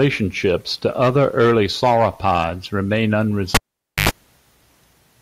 relationships to other early sauropods remain unresolved.